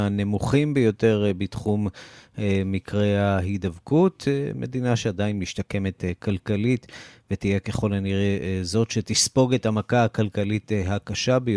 הנמוכים ביותר בתחום מקרי ההידבקות, מדינה שעדיין משתקמת כלכלית ותהיה ככל הנראה זאת שתספוג את המכה הכלכלית הקשה